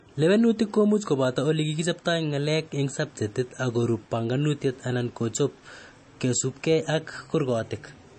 Lewenutik komuch koboto olekichobtoi ng'alek eng sabchetit, akorub banganutiet anan kechob kosubkei ak kurgotik.